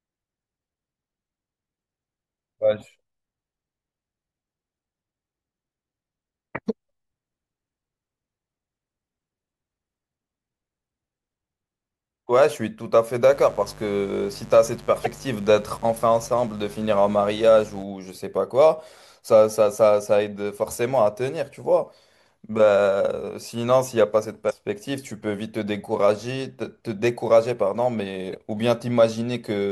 Ouais, je, ouais, je suis tout à fait d'accord parce que si tu as cette perspective d'être enfin ensemble, de finir en mariage ou je sais pas quoi, ça, ça, ça, ça aide forcément à tenir, tu vois. Bah, sinon, s'il n'y a pas cette perspective, tu peux vite te décourager, te, te décourager, pardon, mais, ou bien t'imaginer que,